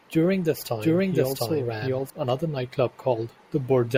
During this time, he also ran another nightclub called the Bordello.